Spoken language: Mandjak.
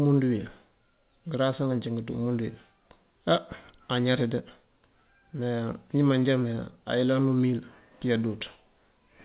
umundu wi. ngërasa ngacingi haak a ñaţëde me manjanjade, ayëlan- umil pëya duaţ.